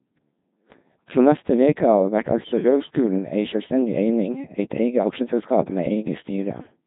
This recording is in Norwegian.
Frå neste veke av vert altså høgskulen ei sjølvstendig eining, eit eige aksjeselskap med eige styre.